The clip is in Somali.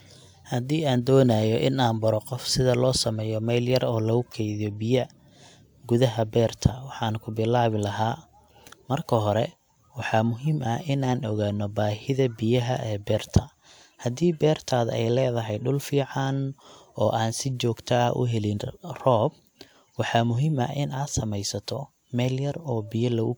Haddii aan doonayo in aan baro qof sida loo sameeyo meel yar oo lagu keydiyo biyo gudaha beerta, waxaan ku bilaabi lahaa ; Marka hore, waxaa muhiim ah in aan ogaanno baahida biyaha ee beerta. Haddii beertaada ay leedahay dhul fiican oo aan si joogta ah u helin roob, waxaa muhiim ah in aan sameysato meel yar oo biyo lagu